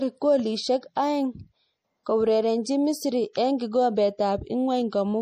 golishek aeng' kourerenjin Misri eng' kikombet ab ingwony komugul